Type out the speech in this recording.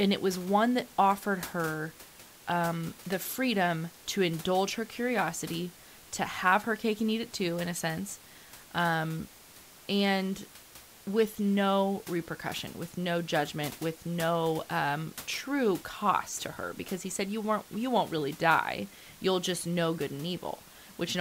and it was one that offered her um, the freedom to indulge her curiosity, to have her cake and eat it too, in a sense, um, and with no repercussion, with no judgment, with no um, true cost to her, because he said you won't you won't really die. You'll just know good and evil, which in